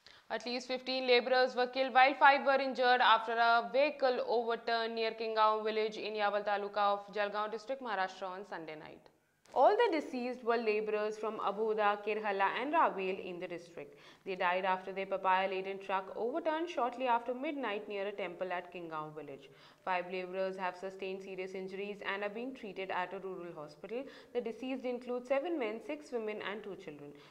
At least 15 labourers were killed while 5 were injured after a vehicle overturned near Kingaon village in Yaval Taluka of Jalgaon district, Maharashtra on Sunday night. All the deceased were labourers from Abhoda, Kerhala and Raver in the district. They died after their papaya-laden truck overturned shortly after midnight near a temple at Kingaon village. Five labourers have sustained serious injuries and are being treated at a rural hospital. The deceased include seven men, six women and two children.